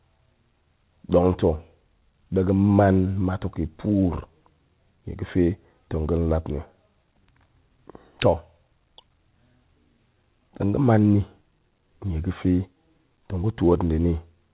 ɗong ta̱ ɗe ga̱ man mat hok i puur nie ga̱ fe tong ga̱n lap ni, toh tong ga̱ man ni, nie ga̱ fe tong gu twoot nda̱ ni